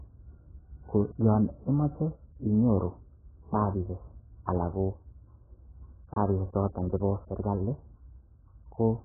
ko yon imoche inyoru services choto chebo serkalit ko